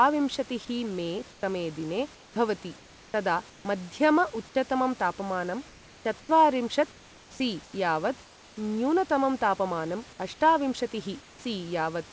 द्वाविंशतिः मे तमे दिने भवति, तदा मध्यम उच्चतमं तापमानं चत्वारिंशत् सि यावत्, न्यूनतमं तापमानं अष्टाविंशतिःसि यावत्